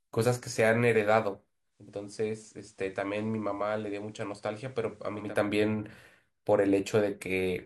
cosas que se han heredado. Entonces, este, también mi mamá le dio mucha nostalgia, pero a mí también por el hecho de que